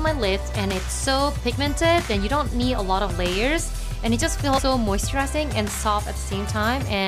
my lips and it's so pigmented and you don't need a lot of layers and it just feels so moisturizing and soft at the same time and